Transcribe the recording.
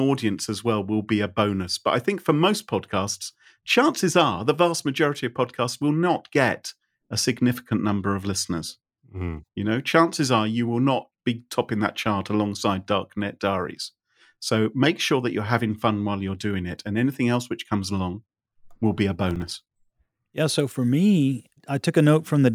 audience as well will be a bonus. But I think for most podcasts, chances are the vast majority of podcasts will not get a significant number of listeners. Mm. You know, chances are you will not be topping that chart alongside Dark Net Diaries. So make sure that you're having fun while you're doing it, and anything else which comes along will be a bonus. Yeah. So for me, I took a note from the